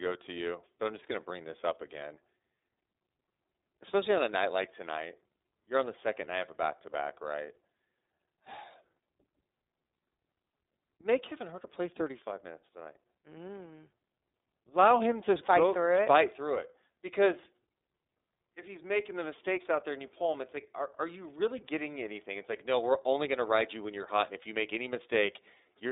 ago to you, but I'm just going to bring this up again. Especially on a night like tonight, you're on the second night of a back to back, right? Make Kevin Huerter play 35 minutes tonight. Mm. Allow him to Fight go- through it? Fight through it. Because if he's making the mistakes out there and you pull him, it's like, are, are you really getting anything? It's like, no, we're only going to ride you when you're hot. And if you make any mistake, you're